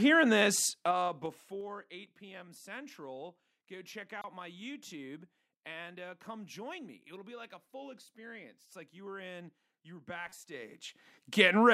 hearing this uh, before 8 p.m. Central, go check out my YouTube and uh, come join me. It'll be like a full experience. It's like you were in, you were backstage, getting